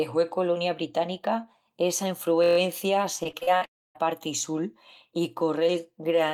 hue colonia británica, essa enfruencia se quea parti sul i correl